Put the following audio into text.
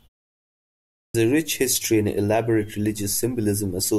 a rich history and elaborate religious symbolism